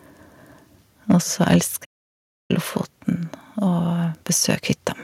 Og så elsker til Lofoten og besøke hytta